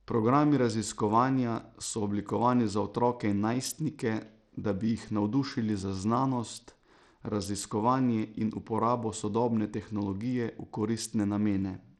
Programi raziskovanja so oblikovani za otroke in najstnike, da bi jih navdušili za znanost, raziskovanje in uporabo sodobne tehnologije v koristne namene.